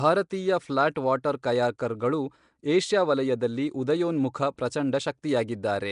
ಭಾರತೀಯ flat water ಕಯಾಕರ್ಗಳು Asia ವಲಯದಲ್ಲಿ ಉದಯೋನ್ಮುಖ ಪ್ರಚಂಡ ಶಕ್ತಿಯಾಗಿದ್ದಾರೆ.